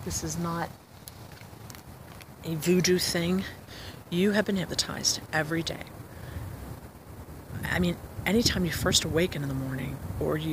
This is not a voodoo thing. You have been hypnotized every day. I mean, anytime you first awaken in the morning or